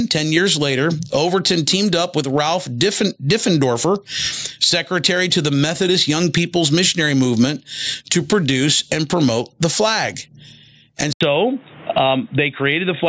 10 years later, Overton teamed up with Ralph Diffen, Diffendorfer secretary to the Methodist Young People's Missionary Movement, to produce and promote the flag. And so um, they created the